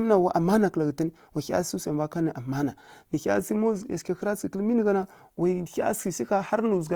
na wa amana kǝla ghǝtǝn, wa hya shirǝ swai mbwa kanǝ amana, nǝ ˈyashigha hǝra sǝghǝ kǝlǝ mi nǝ gha na hya sǝghǝ thlǝ ƙha harǝ nǝ zugha